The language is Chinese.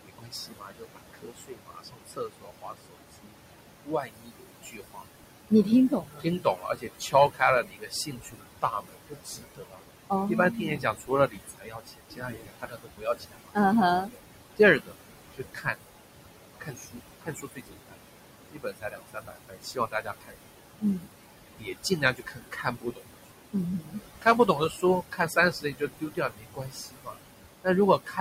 没关系嘛，就打瞌睡嘛，上厕所划手机。万一有一句话你听懂了，听懂了，而且敲开了你一个兴趣的大门，就值得啊。一般听演讲，除了理财要钱，其他演讲大概都不要钱嘛。嗯哼，对。第二个去看。看书，看书最简单，一本才两三百块，希望大家看书，嗯，也尽量去看看不懂的书，嗯哼，看不懂的书看三十页就丢掉没关系嘛，但如果看